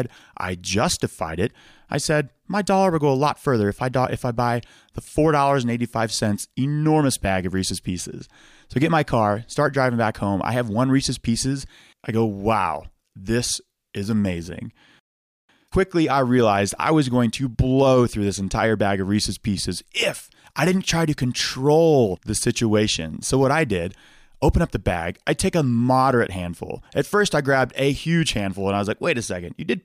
I justified it. I said, my dollar would go a lot further if I, do- if I buy the $4.85 enormous bag of Reese's Pieces. So I get my car, start driving back home. I have one Reese's Pieces. I go, wow, this is amazing. Quickly, I realized I was going to blow through this entire bag of Reese's Pieces if I didn't try to control the situation. So what I did, open up the bag, I take a moderate handful. At first I grabbed a huge handful and I was like, "Wait a second, you did